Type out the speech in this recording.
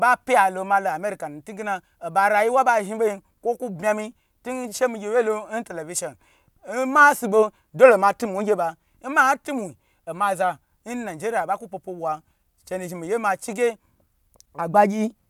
ba pyiyalo ma lo america nun ntu ge na oba rayuwa ba zhi bo yin kwo ke gna mi tun she mi gye lo n televishon nma shibo dole ma timui ngye ba nmatimu oma za in nigeria ba ku pwo pwo bwa che nu zhi miye machige agbayi